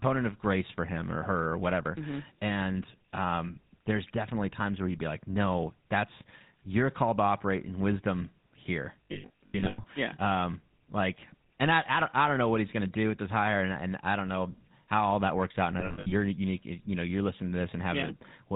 proponent of grace for him or her or whatever. Mm-hmm. And, um, there's definitely times where you'd be like, no, that's, you're called to operate in wisdom here. Yeah you know? Yeah. Um, like, and I, I, don't, I don't know what he's going to do with this hire, and, and I don't know how all that works out. And I don't know. You're unique. Eh, you know, you're listening to this and having. Yeah. Well,